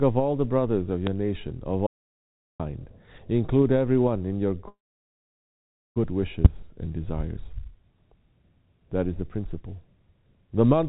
of all the brothers of your nation, of mankind. Include everyone in your good wishes and desires. That is the principle. The month